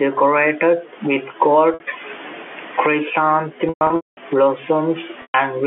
decorated with gold chrysanthemum blossoms and